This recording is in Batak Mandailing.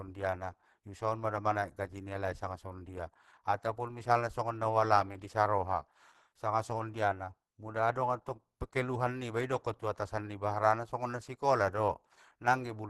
songondiana usahaon manaek gaji nalai sanga songondia, atopun misalna songon naualami i saroha sanga songondiana, muda adong mattong keluhan niba idokon tu atasan niba harana tong songon nasikola do, nangge bulus